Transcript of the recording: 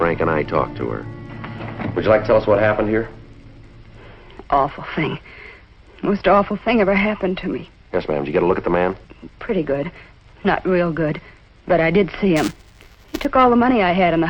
Frank and I talked to her. Would you like to tell us what happened here? Awful thing. Most awful thing ever happened to me. Yes, ma'am. Did you get a look at the man? Pretty good. Not real good. But I did see him. He took all the money I had in the